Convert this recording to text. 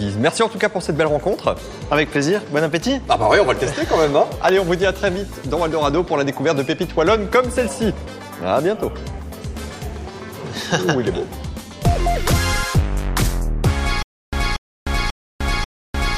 Guise. Merci en tout cas pour cette belle rencontre. Avec plaisir. Bon appétit. Ah bah oui, on va le tester quand même. Hein. Allez, on vous dit à très vite dans Waldorado pour la découverte de pépites wallonnes comme celle-ci. À bientôt. il est beau. Bye.